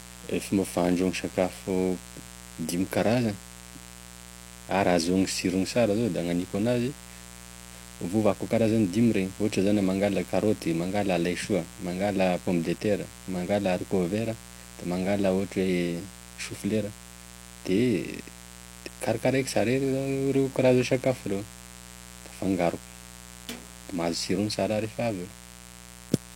E fomba fandrahoa sakafo dimy karaza ary hahazoany sirony sara zao, da gnaniko enazy, ovaovako e karazany dimy regny, ohatra zany ah mangala karoty, mangala laisoa, mangala pomme de tera, mangala harikô vera, da mangala ohatra hoe soafilera, de de karakaraiko tsara ireo karaza sakafo ireo, da hafangaroko da mahazo sirony sara aho rehefa avy eo.